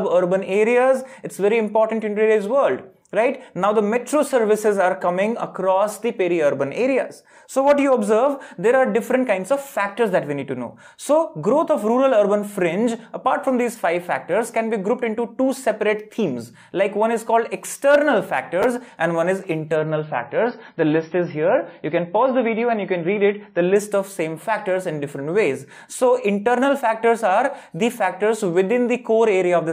suburban areas, it's very important in today's world right? Now the metro services are coming across the peri-urban areas. So what you observe, there are different kinds of factors that we need to know. So growth of rural-urban fringe, apart from these five factors, can be grouped into two separate themes. Like one is called external factors and one is internal factors. The list is here. You can pause the video and you can read it, the list of same factors in different ways. So internal factors are the factors within the core area of the